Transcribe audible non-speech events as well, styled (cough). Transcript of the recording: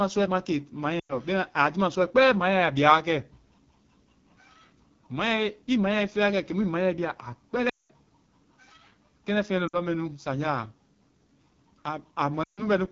jiimasɔɛ ma ke manyae Bɛmãa a jiimasɔɛ kpɛɛ manyae ya bia wa kɛ. (noise) Manyae-i manyae fɛ wa kɛ, kɛmu i manyae bia, a (chicken in background) kpɛlɛ. A-a mande bɛ nu